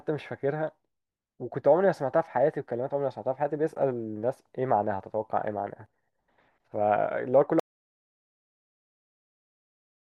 حتى مش فاكرها وكنت عمري ما سمعتها في حياتي وكلمات عمري ما سمعتها في حياتي بيسأل الناس إيه معناها تتوقع إيه معناها فاللي هو كل كده